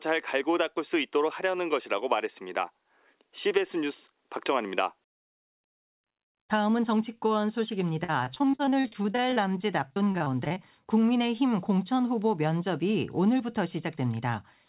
잘 갈고 닦을 수 있도록 하려는 것이라고 말했습니다. CBS 뉴스 박정환입니다. 다음은 정치권 소식입니다. 총선을 두 달 남짓 앞둔 가운데 국민의힘 공천 후보 면접이 오늘부터 시작됩니다.